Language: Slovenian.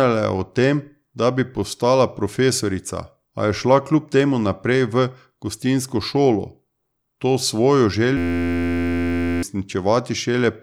je o tem, da bi postala profesorica, a je šla kljub temu najprej v gostinsko šolo, to svojo željo uresničevati šele